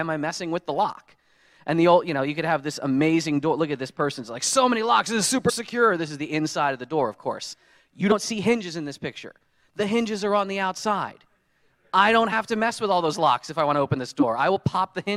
am I messing with the lock? And the old, you know, you could have this amazing door. Look at this person's like, so many locks, this is super secure. This is the inside of the door, of course. You don't see hinges in this picture. The hinges are on the outside. I don't have to mess with all those locks if I want to open this door. I will pop the hinge